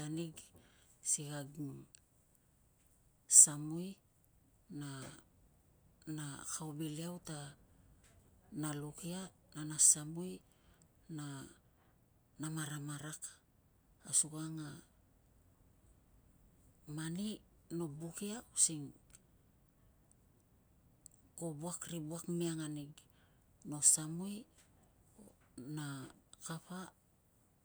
anig si kag samui na, na ko vil iau ta na luk ia na na samui a na maramarak asukang a mani no buk ia using ko vuak ri vuak miang anig. No samui na kapa